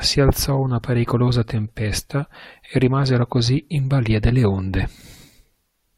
si alzò una pericolosa tempesta e rimasero così in balia delle onde.